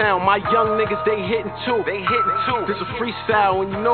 my young niggas, they hitting too. They hitting too. This a freestyle, and you know